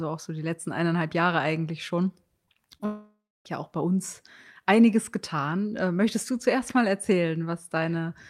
auch so die letzten eineinhalb Jahre eigentlich schon. Und ja auch bei uns äh, einiges getan. Äh, möchtest du zuerst mal erzählen, was deine